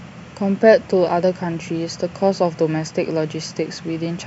compared to other countries the cost of domestic logistics within